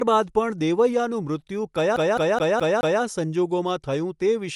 ત્યારબાદ પણ દેવૈઆનું મૃત્યુ કયા સંજોગોમાં થયું તે